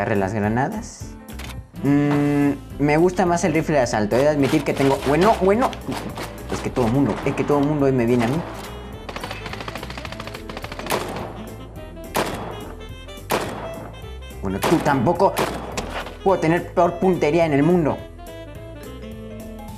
agarre las granadas. Mmm... me gusta más el rifle de asalto. He de admitir que tengo... Bueno, bueno. Es que todo el mundo, es que todo el mundo hoy me viene a mí. Bueno, tú tampoco puedo tener peor puntería en el mundo.